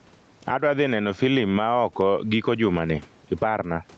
Adwa dhi neno filim ma oko giko jumani, iparna.